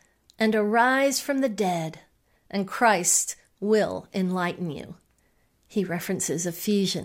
and arise from the dead, and Christ will enlighten you. He references Ephesians